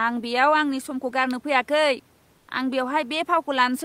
आं बेयाव आंनि समखौ गारनो फैयाखै! आं बेवहाय बे फावखौ लानोसो